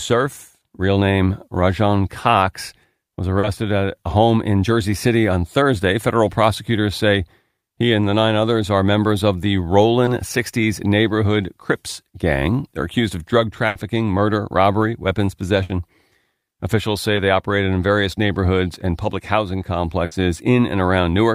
Surf real name Rajon Cox, was arrested at a home in Jersey City on Thursday. Federal prosecutors say he and the nine others are members of the Rollin 60s neighborhood Crips gang. They're accused of drug trafficking, murder, robbery, weapons possession. Officials say they operated in various neighborhoods and public housing complexes in and around Newark,